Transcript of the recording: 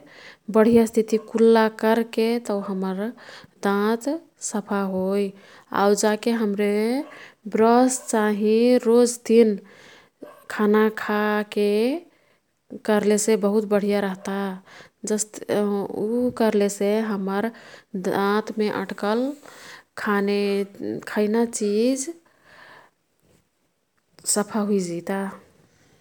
बढियस्तिती कुल्ला कर्के तौ हम्मर दाँत सफा होई आऊ जा के हाम्रे ब्रस चाँहि रोजदिन खाना खाके कर्लेसे बहुत बढिया रह्ता। ऊ कर्लेसे हम्मर दाँतमे अट्कल खैना चिज सफा हुइजिता।